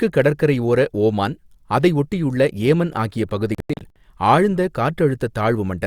கடற்கரையோர Oman, அதையொட்டியுள்ள Yemen ஆகிய பகுதிகளில், ஆழ்ந்த காற்றழுத்த தாழ்வு